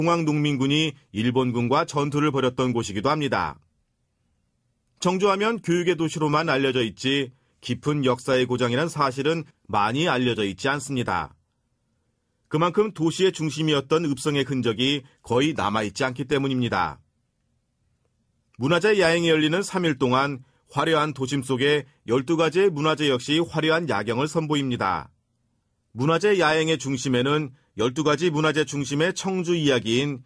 동학농민군이 일본군과 전투를 벌였던 곳이기도 합니다. 청조하면 교육의 도시로만 알려져 있지 깊은 역사의 고장이란 사실은 많이 알려져 있지 않습니다. 그만큼 도시의 중심이었던 읍성의 흔적이 거의 남아있지 않기 때문입니다. 문화재 야행이 열리는 3일 동안 화려한 도심 속에 12가지의 문화재 역시 화려한 야경을 선보입니다. 문화재 야행의 중심에는 12가지 문화재 중심의 청주 이야기인